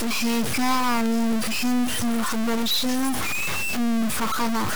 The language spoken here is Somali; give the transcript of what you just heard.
Waxay ka caawiyaan bixinta waxbarashada nafaqada.